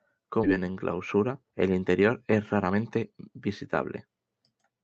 Como viven en clausura, el interior es raramente visitable.